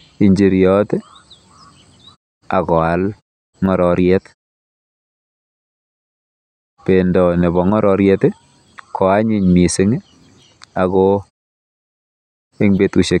njiryot ak koal ng'ororyet, bendo nebo ng'ororyet ko anyiny missing ako en betusiek